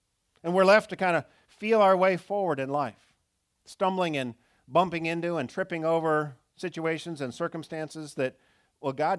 And we're left to kind of feel our way forward in life, stumbling and bumping into and tripping over situations and circumstances that, well, God